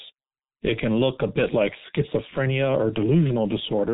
it can look a bit like schizophrenia or delusional disorder,